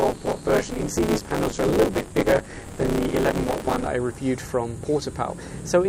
12 watt version. You can see these panels are a little bit bigger than the 11 watt one that I reviewed from Porter Power. So